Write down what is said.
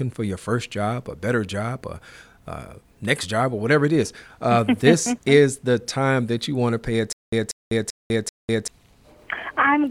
for your first job, a better job, a next job, or whatever it is, uh, this is the time that you want to pay attention. I'm